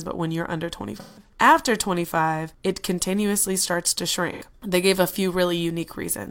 but when you're under 25. After 25, it continuously starts to shrink. They gave a few really unique reasons.